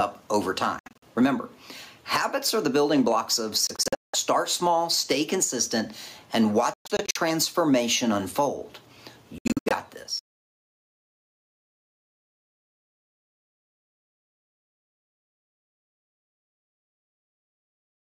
up over time. Remember, habits are the building blocks of success. Start small, stay consistent, and watch the transformation unfold. You've got this.